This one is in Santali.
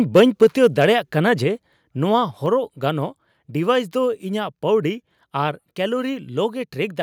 ᱵᱟᱹᱧ ᱯᱟᱹᱛᱭᱟᱹᱣ ᱫᱟᱲᱮᱭᱟᱜ ᱠᱟᱱᱟ ᱡᱮ ᱱᱚᱶᱟ ᱦᱚᱨᱚᱜ ᱜᱟᱱᱚᱜ ᱰᱤᱵᱷᱟᱭᱤᱥ ᱫᱚ ᱤᱧᱟᱹᱜ ᱯᱟᱹᱣᱲᱤ ᱟᱨ ᱠᱮᱹᱞᱳᱨᱤ ᱞᱚᱜᱼᱮ ᱴᱨᱮᱠ